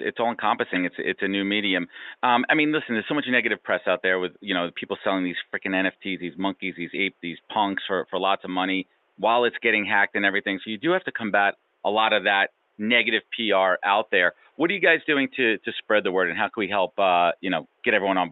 it's all encompassing. It's it's a new medium. Um, I mean, listen, there's so much negative press out there with you know people selling these freaking NFTs, these monkeys, these ape, these punks for for lots of money while it's getting hacked and everything. So you do have to combat a lot of that negative PR out there. What are you guys doing to to spread the word, and how can we help uh, you know get everyone on